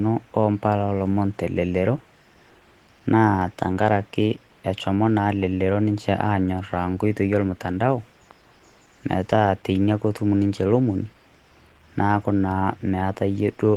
obaa oolomon te lelero naa tengaraki eshomo naa Elelero nche Aanyorraa enkoitoi ormutandao metaa teine ake etum ninche lomoni neeku naa meetayie